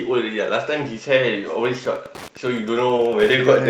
old already what last time his hair always short what so you don't know whether got that